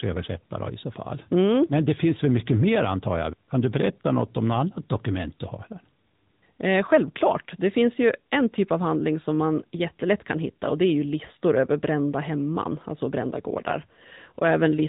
översätta då, i så fall. Mm. Men det finns väl mycket mer antar jag? Kan du berätta något om något annat dokument du har? Här? Eh, självklart, det finns ju en typ av handling som man jättelätt kan hitta och det är ju listor över brända hemman, alltså brända gårdar. Och även